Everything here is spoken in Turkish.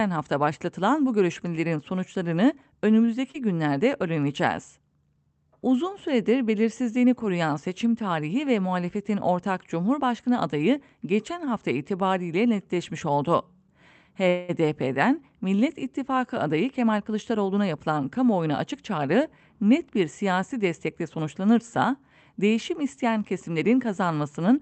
hafta başlatılan bu görüşmelerin sonuçlarını önümüzdeki günlerde öğreneceğiz. Uzun süredir belirsizliğini koruyan seçim tarihi ve muhalefetin ortak Cumhurbaşkanı adayı geçen hafta itibariyle netleşmiş oldu. HDP'den Millet İttifakı adayı Kemal Kılıçdaroğlu'na yapılan kamuoyuna açık çağrı net bir siyasi destekle sonuçlanırsa değişim isteyen kesimlerin kazanmasının